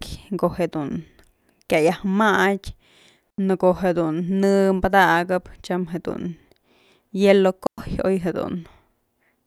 ko'o jedun kya yaj madyë në ko'o jedun në padakëp tyam jedun hielo kojyë oy jedun